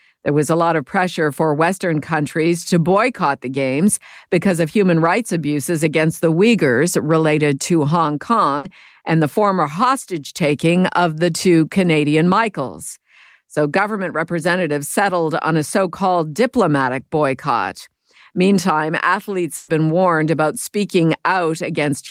There was a lot of pressure for Western countries to boycott the Games because of human rights abuses against the Uyghurs related to Hong Kong and the former hostage taking of the two Canadian Michaels. So government representatives settled on a so called diplomatic boycott. Meantime, athletes have been warned about speaking out against